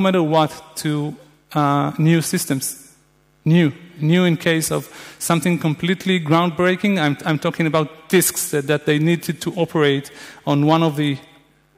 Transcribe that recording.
matter what to uh, new systems. New. New in case of something completely groundbreaking. I'm, I'm talking about disks that, that, they needed to operate on one of the